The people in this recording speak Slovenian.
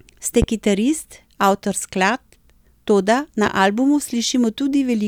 Ste kitarist, avtor skladb, toda na albumu slišimo tudi